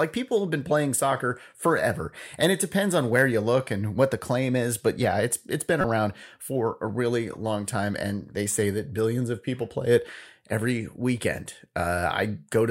Like people have been playing soccer forever. And it depends on where you look and what the claim is, but yeah, it's it's been around for a really long time and they say that billions of people play it every weekend. Uh, I go to